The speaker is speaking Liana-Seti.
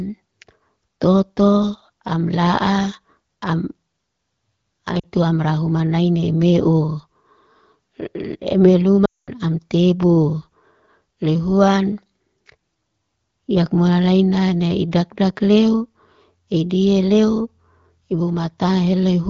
amtoto amlaa, am ai tua amrahumanai meu. Le eme luman amteibu, lei huan yaak mulalaina nei idakdak leu, idie leu iibumataa helei